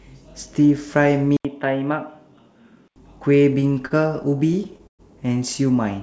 Stir Fry Mee Tai Mak Kuih Bingka Ubi and Siew Mai